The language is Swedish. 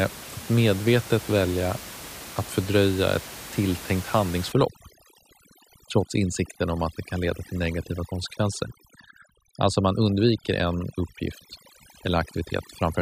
att medvetet välja att fördröja ett tilltänkt handlingsförlopp trots insikten om att det kan leda till negativa konsekvenser. Alltså man undviker en uppgift eller aktivitet framför